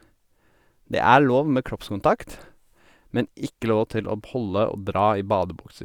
Det er lov med kroppskontakt, men ikke lov til å p holde og dra i badebukser.